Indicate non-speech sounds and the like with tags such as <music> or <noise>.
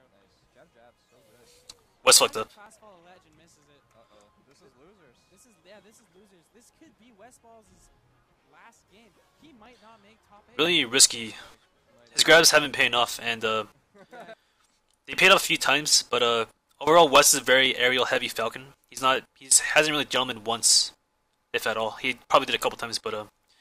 throw. Nice. Jab jab, so good. West fucked up. ledge and misses it. Uh oh. This is losers. This is yeah. This is losers. This could be Westballz last game. He might not make top eight. Really risky. His grabs haven't paid off, and uh, <laughs> they paid off a few times. But uh, overall, West is a very aerial heavy Falcon. He's not. He hasn't really gentleman once, if at all. He probably did a couple times, but uh,